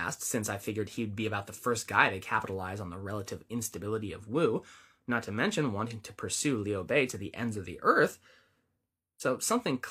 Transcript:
asked, since I figured he'd be about the first guy to capitalize on the relative instability of Wu, not to mention wanting to pursue Liu Bei to the ends of the earth. So something